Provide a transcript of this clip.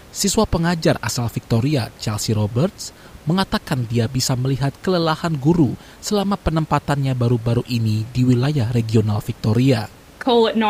Siswa pengajar asal Victoria, Chelsea Roberts, mengatakan dia bisa melihat kelelahan guru selama penempatannya baru-baru ini di wilayah regional Victoria. Call it